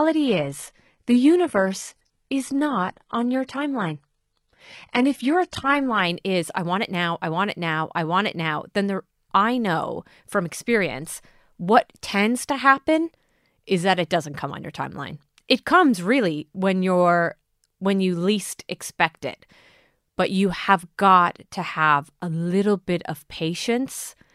is the universe is not on your timeline. And if your timeline is, I want it now, I want it now, I want it now, then there, I know from experience what tends to happen is that it doesn't come on your timeline it comes really when you're when you least expect it. But you have got to have a little bit of patience